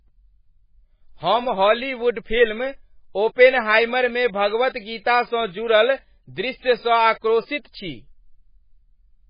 हम Hollywood film "Oppenheimer" मे भगवद गीतासँ जुड़ल दृश्यसँ आक्रोशित छी।